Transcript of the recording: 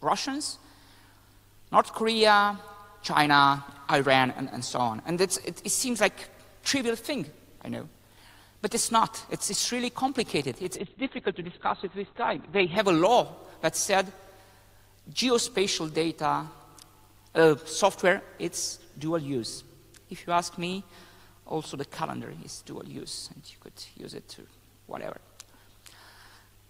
Russians, North Korea, China, Iran, and, and so on. And it, it seems like trivial thing, I know. But it's not. It's, it's really complicated. It's, it's difficult to discuss with this guy. They have a law that said geospatial data uh, software, it's dual use. If you ask me, also the calendar is dual use, and you could use it to whatever.